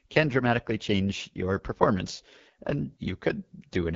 can dramatically change your performance?" And you could do an